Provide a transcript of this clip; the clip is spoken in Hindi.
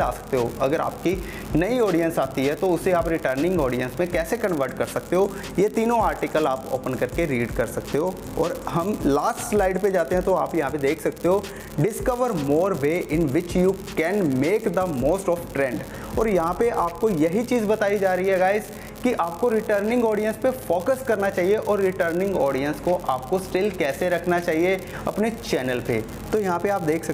ला सकते हो अगर आपकी नई ऑडियंस आती है तो उसे आप रिटर्निंग ऑडियंस में कैसे कन्वर्ट कर सकते हो ये तीनों आर्टिकल आप ओपन करके रीड कर सकते हो और हम लास्ट स्लाइड पे जाते हैं तो आप यहाँ पे देख सकते हो discover more way in which you can make the most of trend और यहाँ पे आपको यही चीज़ बताई जा रही है गाइस कि आपको रिटर्निंग ऑडियंस पे फोकस करना चाहिए और रिटर्निंग ऑडियंस को आपको स्टिल कैसे रखना चाहिए अपने चैनल पे तो यहाँ पे आप देख